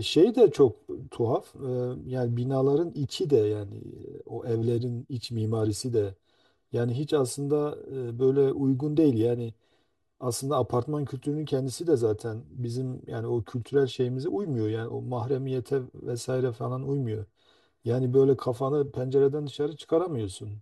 şey de çok tuhaf. e, yani binaların içi de yani e, o evlerin iç mimarisi de yani hiç aslında e, böyle uygun değil. Yani aslında apartman kültürünün kendisi de zaten bizim yani o kültürel şeyimize uymuyor. Yani o mahremiyete vesaire falan uymuyor. Yani böyle kafanı pencereden dışarı çıkaramıyorsun.